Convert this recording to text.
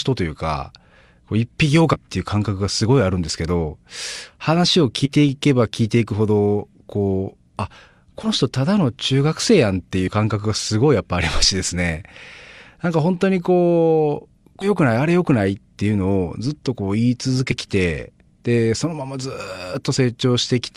人というか。一匹狼っていう感覚がすごいあるんですけど話を聞ていけば聞いていくほどこうあこの人ただの中学生やんってい感覚がすごいやっぱありましてですねなんか本当にこうこ良くないあれ良くないっていうのをずっとこう言い続けきてでそのままずっと成長してき